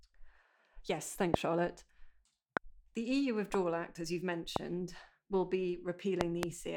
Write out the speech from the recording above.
Yes, thanks, Charlotte. The EU Withdrawal Act, as you've mentioned, will be repealing the ECA.